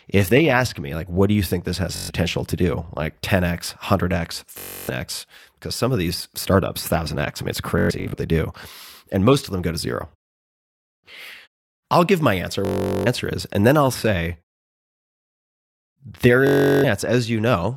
If they ask me, like, what do you think this has potential to do? Like 10x, 100x, 1000x, because some of these startups, 1000x, I mean, it's crazy, but they do. And most of them go to zero. I'll give my answer, answer is, and then I'll say, there chance, as you know,